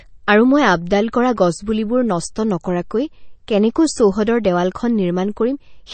আৰু মই আপডাল কৰা গছপুলিবোৰ নষ্ট নকৰাকৈ কেনেকৈ চৌহদৰ দেৱালখন নিৰ্মাণ কৰিম